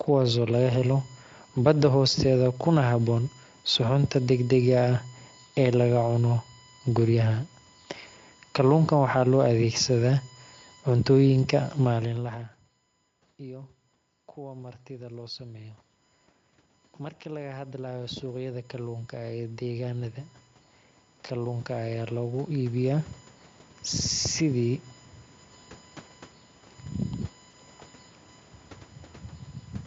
haddii barnaamijkan loo soo wareejiyo Soomaaliya, uu noqon karo mid wax weyn ka beddela nolosha dadka, gaar ahaan haweenka, caruurta, iyo dadka qaba xanuunnada daba dheeraada. Tani waa fursad lagu yareyn karo culayska.